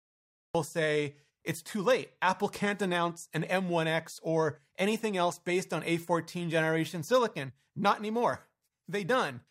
say, it's too late. Apple can't announce an M1X or anything else based on A14 generation silicon. Not anymore. They done,